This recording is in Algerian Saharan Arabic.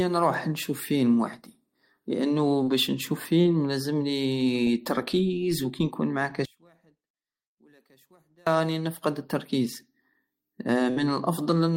نروح نشوف فيلم وحدي لانو بش نشوف فيلم لازملي تركيز وكي نكون مع كش واحد ولا كش وحدى راني نفقد التركيز من الافضل انو